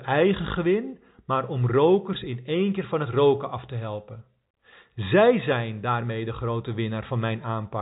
eigen gewin, maar om rokers in één keer van het roken af te helpen. Zij zijn daarmee de grote winnaar van mijn aanpak.